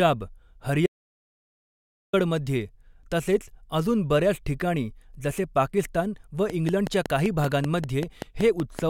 हरियाणा चंदीगडमध्ये तसेच अजून बऱ्याच ठिकाणी जसे पाकिस्तान व इंग्लंडच्या काही भागांमध्ये हे उत्सव